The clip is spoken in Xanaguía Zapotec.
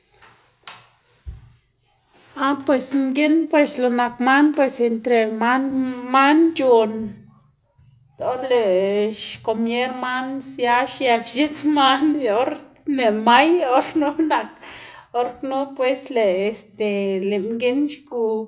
ah pues mginn pues lo nak man pues entre man man c̲h̲on or lëꞌ xkomier man sia xiëp x̱its man y or mëꞌ may or knu nak, or knu pues lëꞌ este lëꞌ mginn xgu